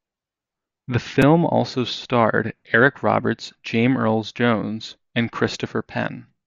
The film also starred Eric Roberts, James Earl Jones and Christopher Penn.